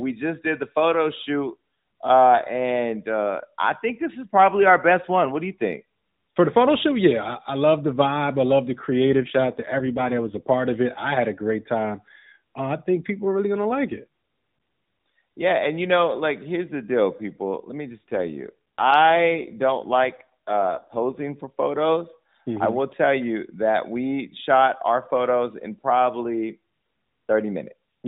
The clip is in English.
we just did the photo shoot, uh, and uh, I think this is probably our best one. What do you think? for the photo shoot, yeah, I, I love the vibe. I love the creative. Shout out to everybody that was a part of it. I had a great time. Uh, I think people are really gonna like it. Yeah, and you know, like here's the deal, people. Let me just tell you, I don't like uh, posing for photos. Mm-hmm. I will tell you that we shot our photos in probably 30 minutes.